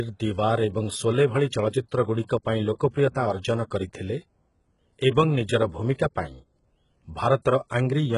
'ଦୀୱାର୍' ଏବଂ 'ଶୋଲେ' ଭଳି ଚଳଚ୍ଚିତ୍ରଗୁଡ଼ିକ ପାଇଁ ଲୋକପ୍ରିୟତା ଅର୍ଜନ କରିଥିଲେ ଏବଂ ନିଜର ଭୂମିକା ପାଇଁ 'ଭାରତର ଆଙ୍ଗ୍ରି